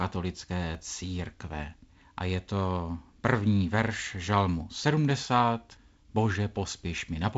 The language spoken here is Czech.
římskokatolické církve. A je to první verš Žalmu 70. Bože, pospíš mi na